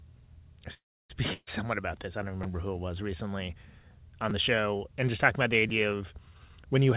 speaking to someone about this. I don't remember who it was recently on the show, and just talking about the idea of when you